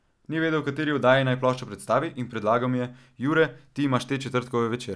Ni vedel, v kateri oddaji naj ploščo predstavi, in predlagal mi je: 'Jure, ti imaš te četrtkove večere.